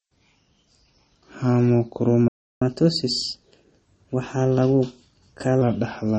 Hemochromatosis waxaa lagu kala dhaxlaa